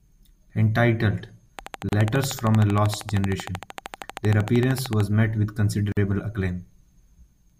Entitled "Letters from a Lost Generation", their appearance was met with considerable acclaim.